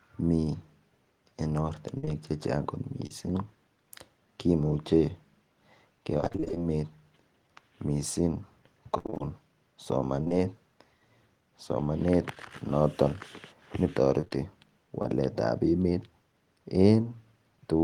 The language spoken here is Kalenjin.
mi eng ortinwek che chang kot mising kimuchei kewal emet mising kopun somanet, somanet noton netoreti walet ap emet en tukuk